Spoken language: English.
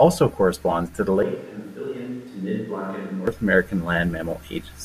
also corresponds to the late Hemphillian to mid-Blancan North American Land Mammal Ages.